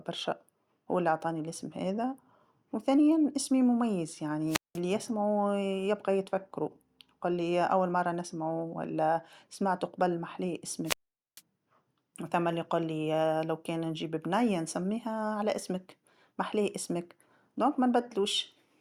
برشا، هو اللي عطاني الإسم هذا، وثانيا إسمي مميز يعني اللي يسمعو يبقى يتفكرو، يقلي أول مره نسمعو ولا سمعتو قبل ما حلاه إسمك، وثما اللي قالي لوكان نجيب بنيه نسميها على إسمك، ما حلاه إسمك، إذن مانبدلوش.